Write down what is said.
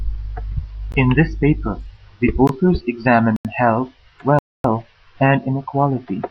In this paper, the authors examine health, wealth and inequality.